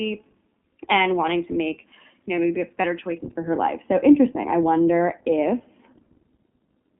and wanting to make, you know, maybe better choices for her life. So, interesting. I wonder if